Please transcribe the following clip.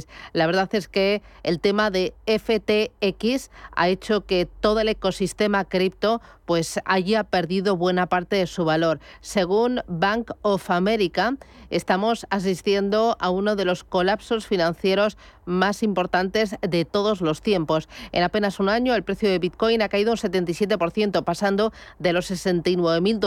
La verdad es que el tema de FTX ha hecho que todo el ecosistema cripto pues haya perdido buena parte de su valor. Según Bank of America, estamos asistiendo a uno de los colapsos financieros más importantes de todos los tiempos. En apenas un año, el precio de Bitcoin ha caído un 77%, pasando de los 69.000